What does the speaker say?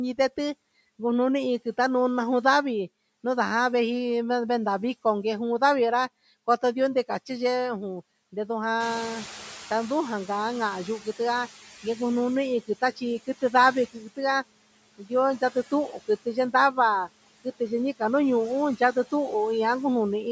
janiti gununi in sa nuna jun ndavi un ndaa vehi nda nda ndavi vico yee ndavi ra cachi yee ndecu jaa tandujan ga jan ta ndujan aa yucu nuni tachi tichi savi tia ndioo cati tuhun quiti cha ndava quiti cha chica nuun uhun yata cutuhun tia cumuni